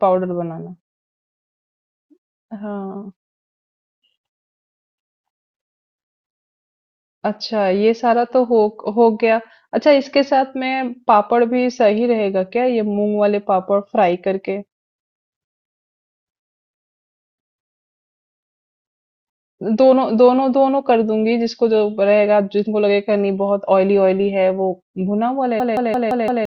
powder बनाना हाँ अच्छा ये सारा तो हो हो गया अच्छा इसके साथ में पापड़ भी सही रहेगा क्या ये मूंग वाले पापड़ फ्राई करके दोनों दोनों दोनों कर दूंगी जिसको जो रहेगा जिनको लगेगा नहीं बहुत ऑयली ऑयली है वो भुना हुआ ले